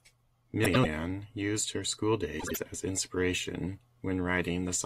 Milian used her school days as inspiration when writing the